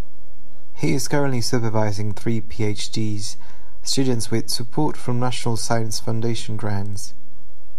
He is currently supervising three Ph.D. students with support from National Science Foundation grants.